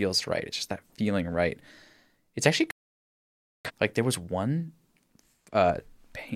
feels right. It's just that feeling right. It's actually Like there was one uh,